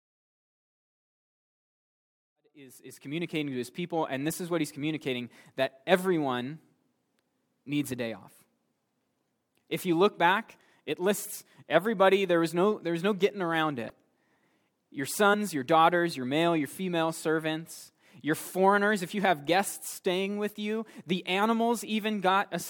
But that is what, what God is, is communicating to his people, and this is what he's communicating that everyone needs a day off. If you look back, it lists everybody, there was no, there was no getting around it. Your sons, your daughters, your male, your female servants, your foreigners, if you have guests staying with you, the animals even got a